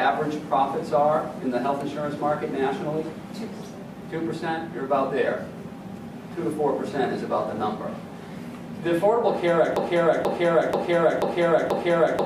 average profits are in the health insurance market nationally? 2%. 2%? You're about there. 2 to 4% is about the number. The Affordable Care Act, taxes,